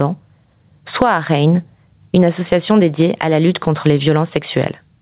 soit à REIN, une association dédiée à la lutte contre les violences sexuelles.